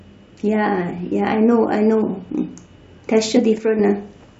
ya ya I know I know there is such different